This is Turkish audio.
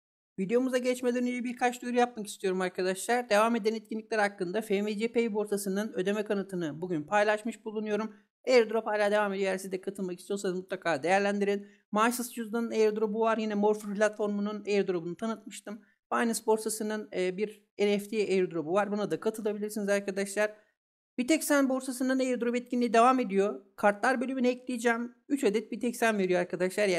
Videomuza geçmeden önce birkaç duyuru yapmak istiyorum arkadaşlar. Devam eden etkinlikler hakkında FMC Pay borsasının ödeme kanıtını bugün paylaşmış bulunuyorum. Airdrop hala devam ediyor. Eğer siz de katılmak istiyorsanız mutlaka değerlendirin. Mysys cüzdanın airdrop'u var. Yine Morpher platformunun airdrop'unu tanıtmıştım. Binance borsasının e, bir NFT airdrop'u var. Buna da katılabilirsiniz arkadaşlar. Bitexen borsasının airdrop etkinliği devam ediyor. Kartlar bölümüne ekleyeceğim. 3 adet Bitexen veriyor arkadaşlar. Eğer